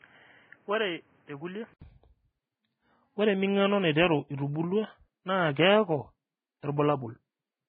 ore tekulie, ore eming'ano naiteru itubulua naa keeku irbulabol.